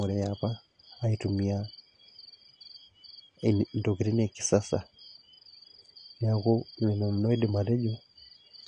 apa aitumia ntokitin e kisasa. neeku nena nanu aidim atejo kulngan o